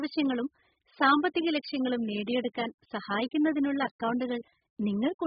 ആവശ്യങ്ങളും സാമ്പത്തിക ലക്ഷ്യങ്ങളും നേടിയെടുക്കാന്‍ സഹായിക്കുന്നതിനുള്ള അക്കൗണ്ടുകൾ നിങ്ങൾക്കുണ്ട്.